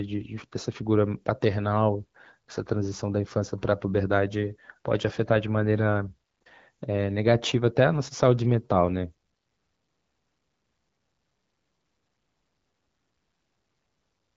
de, de- dessa figura paternal, essa transição da infância para a puberdade pode afetar de maneira eh, negativa até a nossa saúde mental, né?